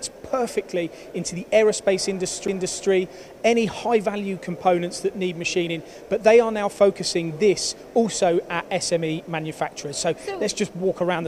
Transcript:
perfectly into the aerospace industry any high value components that need machining, but they are now focusing this also at SME manufacturers. So, so let's just walk around the